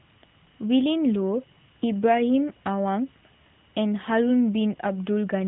Willin Low Ibrahim Awang and Harun Bin Abdul